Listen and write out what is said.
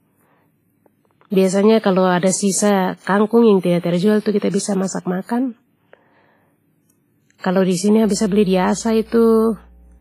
Biasanya kalo ada sisa kangkung yang tida terjual itu kita biasa masak makan. Kalo disini ha biasa beli di asa tu,